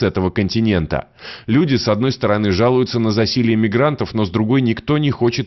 этого континента. Люди, с одной стороны, жалуются на засилие мигрантов, но с другой никто не хочет